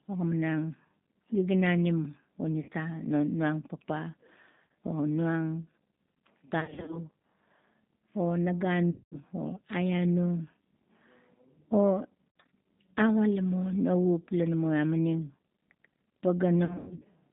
ogamanang giginanim un ita nuang papa, a nung talau, o nga nung, o aianung, o aga lamo noup, lanamo amaning pagea naun